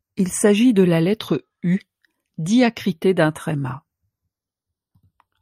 Il s'agit de la lettre U diacritée d'un tréma.